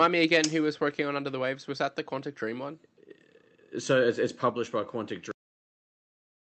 Remind me again who was working on Under the Waves? Was that the Quantic Dream one? So it's, it's published by Quantic Dream,